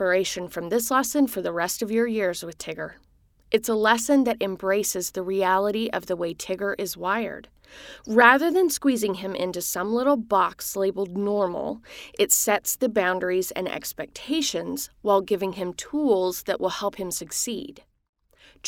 inspiration from this lesson for the rest of your years with Tigger. It's a lesson that embraces the reality of the way Tigger is wired. Rather than squeezing him into some little box labeled normal, it sets the boundaries and expectations while giving him tools that will help him succeed.